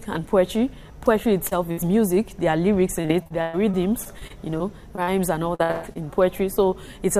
and poetry. Poetry itself is music. There are lyrics in it. There are rhythms, you know, rhymes and all that in poetry. So it's a